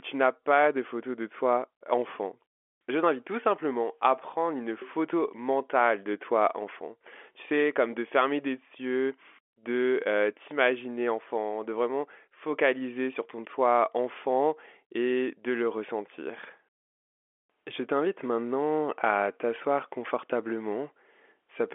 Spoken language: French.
tu n'as pas de photo de toi enfant, je t'invite tout simplement à prendre une photo mentale de toi enfant. Tu sais, comme de fermer des yeux, de euh, t'imaginer enfant, de vraiment focaliser sur ton toi enfant et de le ressentir. Je t'invite maintenant à t'asseoir confortablement. Ça